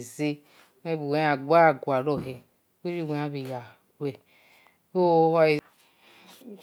ebu-uwe you gualor he imu-uwe khian yai lue